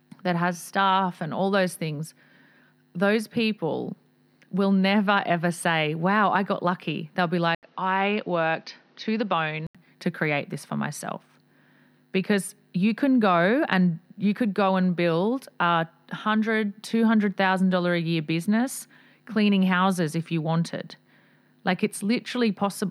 that has staff and all those things, those people will never ever say, Wow, I got lucky. They'll be like, I worked to the bone to create this for myself. Because you can go and you could go and build a hundred, two hundred thousand dollar a year business cleaning houses if you wanted. Like it's literally possible.